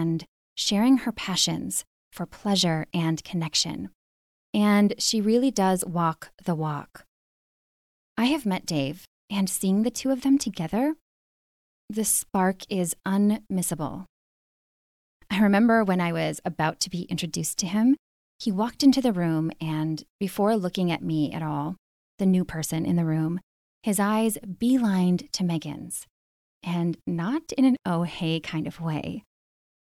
and sharing her passions for pleasure and connection and she really does walk the walk. I have met Dave, and seeing the two of them together, the spark is unmissable. I remember when I was about to be introduced to him, he walked into the room, and before looking at me at all, the new person in the room, his eyes beelined to Megan's, and not in an oh hey kind of way.